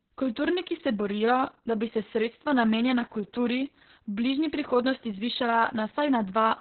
Kulturniki se borijo, da bi se sredstva, namenjena kulturi, v bližnji prihodnosti zvišala na vsaj na dva